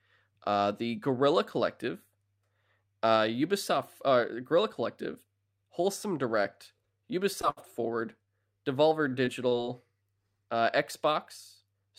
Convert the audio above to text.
the Guerrilla Collective uh, Ubisoft, uh, Guerrilla Collective, Wholesome Direct, Ubisoft Forward, Devolver Digital, uh, Xbox,